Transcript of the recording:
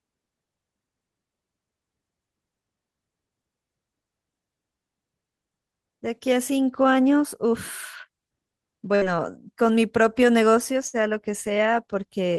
De aquí a cinco años, uff. Bueno, con mi propio negocio, sea lo que sea, porque